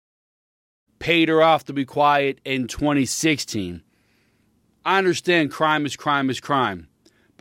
paid her off to be quiet in 2016. I understand crime is crime is crime,